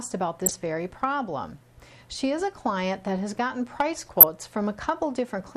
about this very problem. She is a client that has gotten price quotes from a couple different